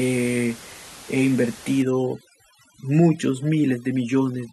eh, he invertido muchos miles de millones